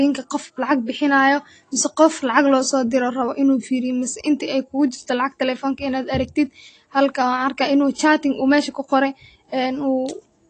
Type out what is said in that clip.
pin qof lacag bixinayo mise qof lacag loo soo dire oo rabo inu firiyo mise inti ay kugu jirto lacagta talefonka inad aragtid, halkan waxan arkaya inu chatting uu mesha kuqoran ee uu